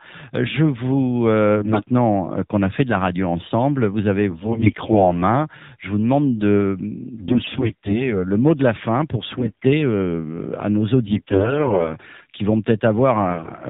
je vous, euh, maintenant qu'on a fait de la radio ensemble, vous avez vos micros en main. Je vous demande de, souhaiter euh, le mot de la fin pour souhaiter euh, à nos auditeurs qui vont peut-être avoir